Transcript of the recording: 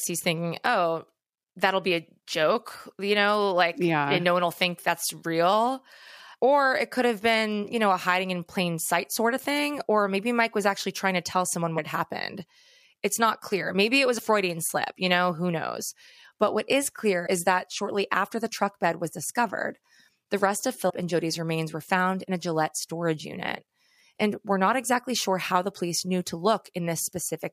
he's thinking, oh, that'll be a joke, you know, like yeah. no one will think that's real. Or it could have been, you know, a hiding in plain sight sort of thing. Or maybe Mike was actually trying to tell someone had happened. It's not clear. Maybe it was Freudian slip, you know, who knows. But what is clear is that shortly after the truck bed was discovered, the rest of Phillip and Jody's remains were found in a Gillette storage unit. And we're not exactly sure how the police knew to look in this specific